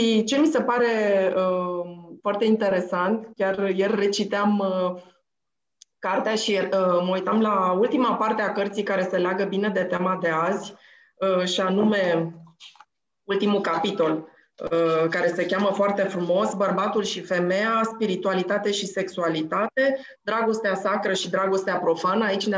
ce mi se pare uh, foarte interesant. Chiar ieri reciteam uh, cartea și uh, mă uitam la ultima parte a cărții care se leagă bine de tema de azi, uh, și anume ultimul capitol, uh, care se cheamă foarte frumos Bărbatul și femeia, spiritualitate și sexualitate, dragostea sacră și dragostea profană. Aici ne